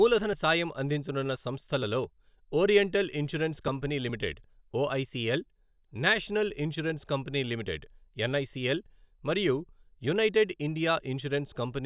మూలధన సాయం అందించనున్న సంస్థలలో oriental insurance company limited OICL, national insurance company limited NICL మరియు యునైటెడ్ ఇండియా ఇన్సూరెన్స్ కంపెనీ